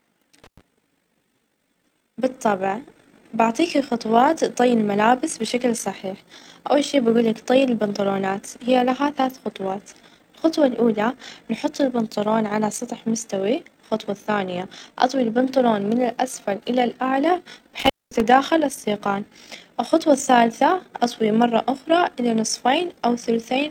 ثم لُف الملابس لحتى توفر مساحة. حط الأشياء الصغيرة في الجوانب أو بين الفراغات. استخدم أكياس صغيرة لترتيب الأدوات الشخصية. ولا تنسى ترافق الأغراض اللي